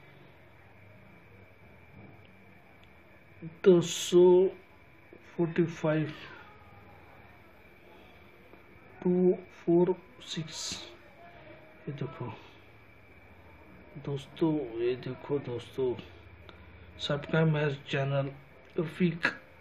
दो सौ forty five two four six ये देखो दोस्तों ये देखो दोस्तों सब्सक्राइब माई चैनल रफीक